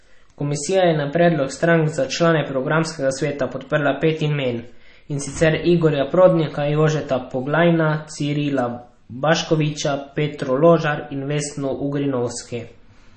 Komisija je na predlog strank za člane programskega sveta podprla pet imen, in sicer Igorja Prodnika, Jožeta Poglajna, Cirila Baškoviča, Petro Ložar in Vesno Ugrinovski.